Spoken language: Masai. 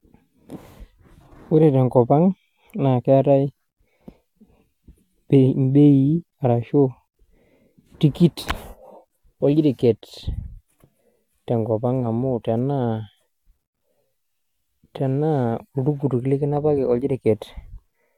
Ore tenkopang naa keetae mbeei ashu tikit oljeriket tenkopang amu tenaa oltukutuk likinapaki oljeriket